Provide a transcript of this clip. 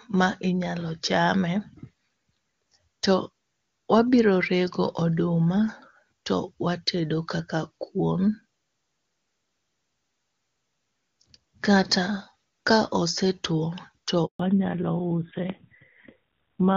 ma inyalo chame to wabiro rego oduma to watedo kaka kuon. Kata ka ose tuo to wanyalo use ma